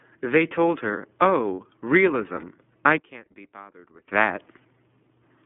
They told her, Oh, realism, I can't be bothered with that.